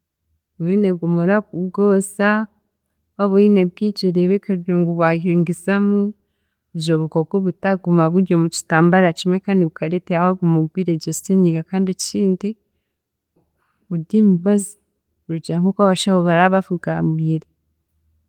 obe oine kuguma orabwoza, waaba oine bwingi oreebekege ngu waahingizamu kugira ngu obukooko butaba buri mukitambaara kimwe kandi bukareetera waaguma ogwire egyo senyiga kandi ekindi, orye emibazi kurugiirira nk'oku abashaho baraba bakugambiire.